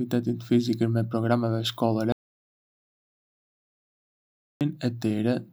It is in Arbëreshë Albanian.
aktivitetit fizik me programeve shkollore e tyre